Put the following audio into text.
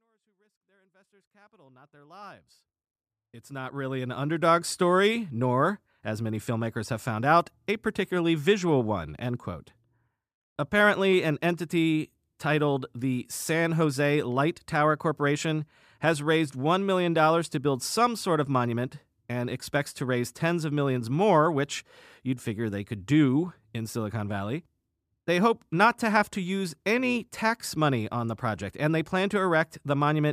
who risk their investors' capital, not their lives. It's not really an underdog story, nor as many filmmakers have found out, a particularly visual one, end quote. Apparently, an entity titled the San Jose Light Tower Corporation has raised $1 million to build some sort of monument and expects to raise tens of millions more, which you'd figure they could do in Silicon Valley. They hope not to have to use any tax money on the project, and they plan to erect the monument